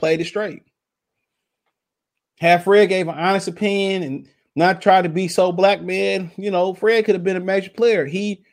played it straight. Had Fred gave an honest opinion and not tried to be so black man, you know, Fred could have been a major player. He